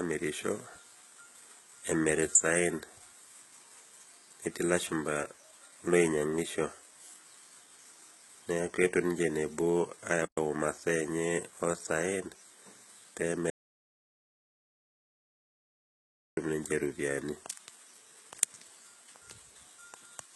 naamirisho emirr isaen, etii lashumpa loinyang'isho, neaku eetuo ninje ewuei nebo ayau masaa enye oosaen peemiraki netum ninche ropiani.